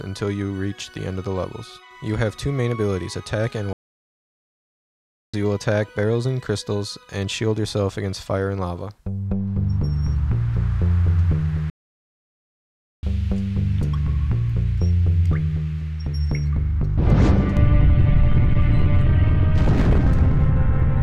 until you reach the end of the levels. You have two main abilities, Attack and you will attack barrels and crystals and shield yourself against fire and lava.